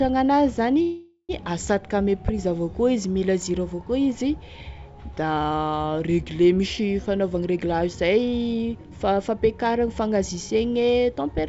an'azy zany asatoky ame prizy avao koa izy, mila ziro avao koa izy da régler misy fanaovagny réglage zay, fampiakaragny fagnazesegny e